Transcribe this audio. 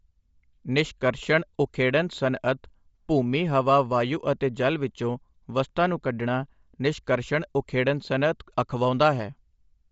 ਨਿਸ਼ਕਰਸ਼ਣ ਉਖੇੜਣ ਸਨਅਤ ਭੂਮੀ ਹਵਾ ਵਾਯੂ ਅਤੇ ਜਲ ਵਿੱਚੋਂ ਵਸਤਾਂ ਨੂੰ ਕੱਢਣਾ ਨਿਸ਼ਕਰਸ਼ਣ ਉਖੇੜਣ ਸਨਅਤ ਅਖਵਾਉਂਦਾ ਹੈ।